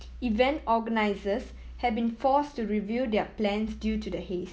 event organisers have been force to review their plans due to the haze